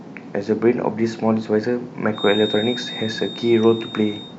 as the brain of these small microelectronics has A key role to play